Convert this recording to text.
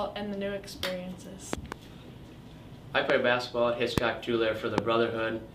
and the new experiences. I play basketball at Hitchcock Tulare for the Brotherhood